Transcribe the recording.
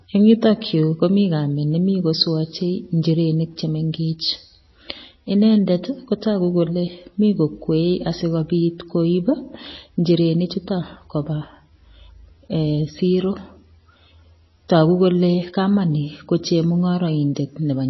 Eng yutok yu komi kamet nemi koswachei injirenik che mengech. Inendet kotagu kole mi kokwee asigopit koip injirenik chuto kopa siro. Tagu kole kamani ko chemungaraindet nebo